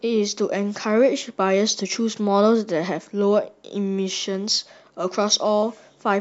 it is to encourage buyers to choose models that have lower emissions across all five